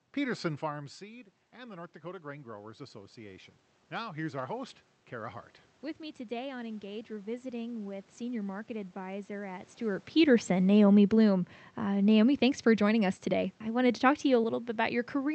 Peterson Farms Seed, and the North Dakota Grain Growers Association. Now, here's our host, Carah Hart. With me today on Engage, we're visiting with Senior Market Advisor at Stewart-Peterson, Naomi Blohm. Uh, Naomi, thanks for joining us today. I wanted to talk to you a little bit about your career,